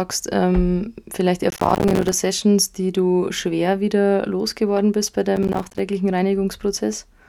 sagst, ähm, vielleicht Erfahrungen oder Sessions, die du schwer wieder losgeworden bist bei deinem nachträglichen Reinigungsprozess?